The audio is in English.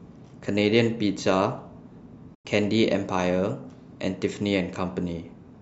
Canadian Pizza Candy Empire and Tiffany and Company